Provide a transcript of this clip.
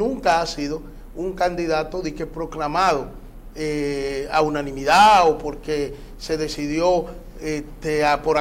nunca ha sido un candidato de que proclamado eh, a unanimidad o porque se decidió este, por